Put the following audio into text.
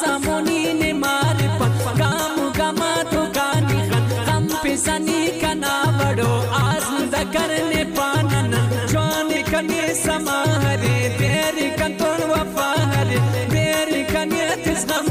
मोनी ने मार पक काम गमा तो गानी खत कम पिसनी कना बड़ो आजम करने पानन जान कने समाहरे तेरी कंतोर वफा हरे तेरी कने तिस गम